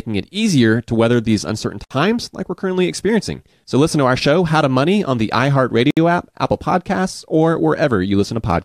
making it easier to weather these uncertain times like we're currently experiencing. So listen to our show How to Money on the iHeartRadio app, Apple Podcasts, or wherever you listen to